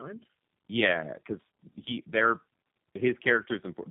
island. Yeah, because he there, his character is important, like